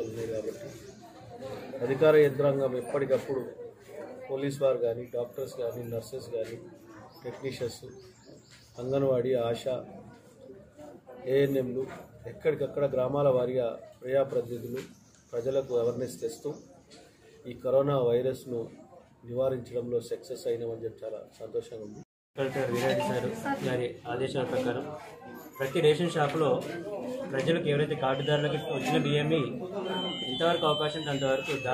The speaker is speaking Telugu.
ఉన్నాయి కాబట్టి అధికార యంత్రాంగం ఎప్పటికప్పుడు పోలీస్ వారు కానీ డాక్టర్స్ కానీ నర్సెస్ కానీ టెక్నీషియన్స్ అంగన్వాడీ ఆశ ఏఎన్ఎంలు ఎక్కడికక్కడ గ్రామాల వారీగా ప్రజాప్రతినిధులు ప్రజలకు అవేర్నెస్ తెస్తూ ఈ కరోనా వైరస్ను నివారించడంలో సక్సెస్ అయినామని చెప్పి చాలా సంతోషంగా ఉంది కలెక్టర్ వీరాడి సార్ గారి ఆదేశాల ప్రకారం ప్రతి రేషన్ షాప్లో ప్రజలకు ఎవరైతే కార్డుదారులకు వచ్చిన బియ్యమి ఎంతవరకు అవకాశం అంతవరకు